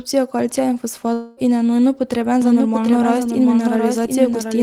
kalcija in fosfatov in je nujno potreben za normalno rast in mineralizacijo kosti in zob.